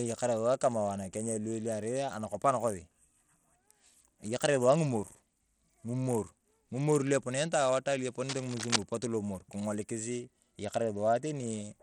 eyakare sua kama wanakenya lu arai anakop anakesi. Eyakare sua ng’imor, ng'imor lu eponenete wanatalii, ng’imusungui potuu lomor king’olikisi, eyakare sua teni